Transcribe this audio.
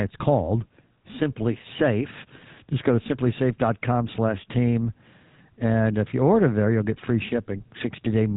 it's called SimpliSafe. Just go to simplisafe.com slash team. And if you order there, you'll get free shipping, 60 day